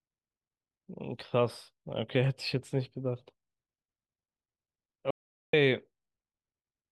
Krass. Okay, hätte ich jetzt nicht gedacht. Okay.